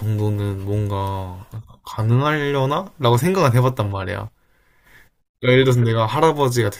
정도는 뭔가 가능하려나? 라고 생각은 해봤단 말이야. 그러니까 예를 들어서 내가 할아버지가